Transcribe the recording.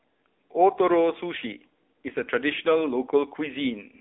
Ootoro Sushi is a traditional local cuisine